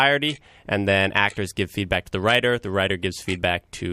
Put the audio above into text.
entirety, and then actors give feedback to the writer. The writer gives feedback to